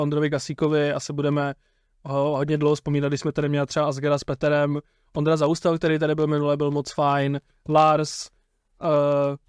Ondrovi Gasíkovi, asi budeme ho hodně dlouho vzpomínat, když jsme tady měli třeba Asgera s Peterem, Ondra Zaustal, který tady byl minule, byl moc fajn, Lars, uh,